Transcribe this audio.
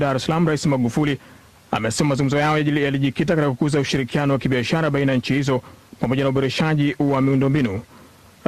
Dar es Salaam, Rais Magufuli amesema mazungumzo yao yalijikita katika kukuza ushirikiano wa kibiashara baina ya nchi hizo pamoja na uboreshaji wa miundombinu.